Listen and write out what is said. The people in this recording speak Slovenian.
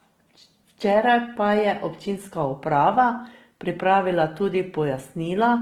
včeraj pa je občinska uprava pripravila tudi pojasnila,